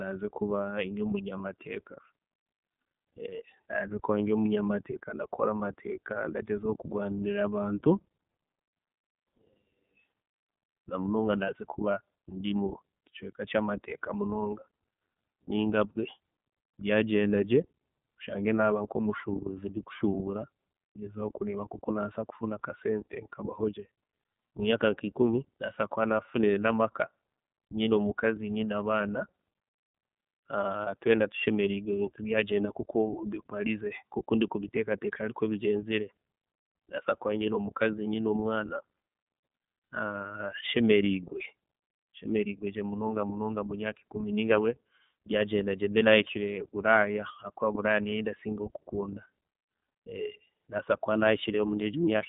ndaza kuba ndi omunyamateeka, ndi omunyamateeka ndakora mumateeka ndagyezaho kurwaanirira abantu, namunonga ndaza kuba ndi mukicweeka kyamateeka munonga ninga bwe byagyenda gye oshange naaba nk'omushuubuzi ndi kushuubura, ndagyezaho kureeba oku nakubaasa kufuna akasente nkabaho gye. Mumyaaka nka ikumi ndabaasa kuba nafunire namaka, nyine omukazi, nyine abaana tweena tushemeriirwe ebintu byagyenda nkoku mbibarize, nkoku ndi kubiteekateeka harikwe bigyenzire, ndabaasa kuba nyine omukazi nyine nomwaana, nshemeriirwe, nshemeriirwe gye munonga munonga mumyaaka ikumi ninga bwe byagyenda gye mbe nahikire buraaya, habwokuba buraaya niyo ndasingayo kukunda, ndabaasa kuba nahikireyo muri egyo myaaka